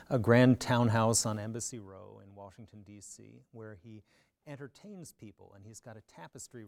a grand townhouse on Embassy Row in Washington, D.C., where he entertains people. And he's got a tapestry